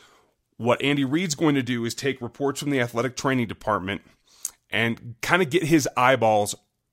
what Andy Reid's going to do is take reports from the athletic training department and kind of get his eyeballs